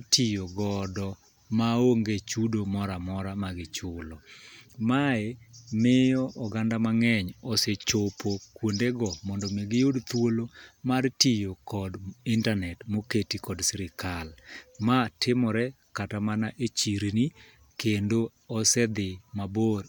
tiyo godo maonge chudo moramora ma gichulo. Mae miyo oganda mang'eny osechopo kuonde go mondo mi giyud thuoko mar tiyo kod internet moketi ko sirikal. Ma timore kata e chirno kendo osedhi maber